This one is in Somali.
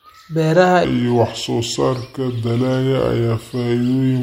Beeraha iyo wax soo saarka dalagga ayaa faa'iidooyin